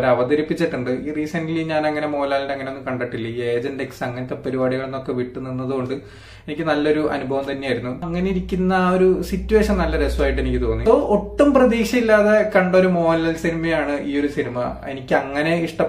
അവതരിപ്പിച്ചിട്ടുണ്ട് ഈ റീസെന്റ് ഞാൻ അങ്ങനെ മോഹൻലാലിന്റെ അങ്ങനെ ഒന്നും കണ്ടിട്ടില്ല ഈ ഏജന്റ് എക്സ് അങ്ങനത്തെ പരിപാടികളിൽ വിട്ടു നിന്നതുകൊണ്ട് എനിക്ക് നല്ലൊരു അനുഭവം തന്നെയായിരുന്നു അങ്ങനെ ഇരിക്കുന്ന ആ ഒരു സിറ്റുവേഷൻ നല്ല രസമായിട്ട് എനിക്ക് തോന്നി ഒട്ടും പ്രതീക്ഷയില്ലാതെ കണ്ട ഒരു മോഹൻലാൽ സിനിമയാണ് ഈ ഒരു സിനിമ എനിക്ക് അങ്ങനെ